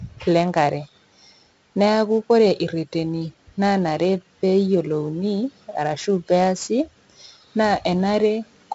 le enkare, neaku ore ireteni naanare pee eyiolouni arashu peasi, naa enare